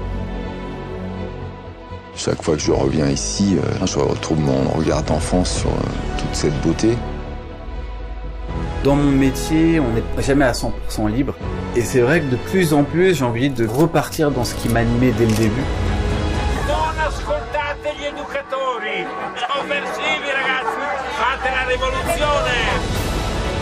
Chaque fois que je reviens ici, euh, je retrouve mon regard d'enfance sur euh, toute cette beauté dans mon métier, on n'est jamais à 100% libre. Et c'est vrai que de plus en plus, j'ai envie de repartir dans ce qui m'animait dès le début.